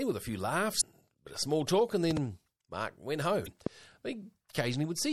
with a few laughs a bit of small talk, and then Mark went home. And I mean, occasionally would see